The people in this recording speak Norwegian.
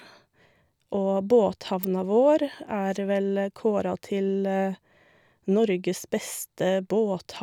Og båthavna vår er vel kåra til Norges beste båthavn